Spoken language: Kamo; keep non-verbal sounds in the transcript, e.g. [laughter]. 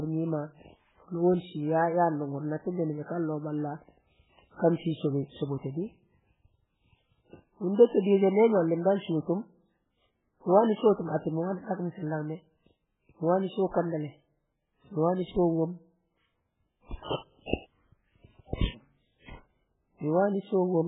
walshi yaa nungur kaa a lo balla ka a fii shobo shobote dii, tuu detto diye she miwe nyo limdal chootu̱m mi wai chootum ati mi wani dakum cheldanme mi wani choo kwendale mi wai choo wom [noise] mi wai choo woom